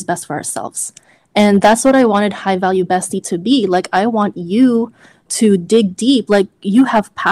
best for ourselves. And that's what I wanted High Value Bestie to be. Like, I want you to dig deep. Like, you have